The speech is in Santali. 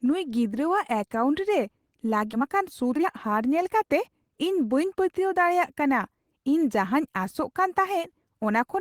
ᱱᱩᱭ ᱜᱤᱫᱽᱨᱟᱹᱣᱟᱜ ᱮᱠᱟᱣᱩᱱᱴ ᱨᱮ ᱞᱟᱹᱜᱤᱫ ᱮᱢᱟᱠᱟᱱ ᱥᱩᱫ ᱨᱮᱭᱟᱜ ᱦᱟᱨ ᱧᱮᱞ ᱠᱟᱛᱮ ᱤᱧ ᱵᱟᱹᱧ ᱯᱟᱹᱛᱭᱟᱹᱣ ᱫᱟᱲᱮᱭᱟᱜ ᱠᱟᱱᱟ ! ᱤᱧ ᱡᱟᱦᱟᱸᱧ ᱟᱥᱚᱜ ᱠᱟᱱ ᱛᱟᱦᱮᱸ ᱚᱱᱟ ᱠᱷᱚᱱ